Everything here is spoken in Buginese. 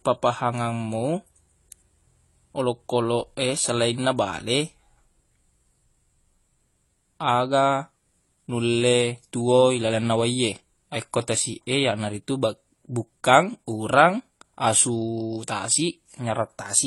Pappahangangemmu olokoloq e silainna bale aga nulle tuwo ilalenna wai e akko tasiq e yanaritu bek- bukkang urang asu tasiq nyarang tasiq